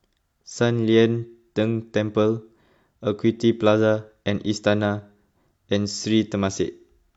San Lian Deng Temple Equity Plaza and Istana and Sri Temasek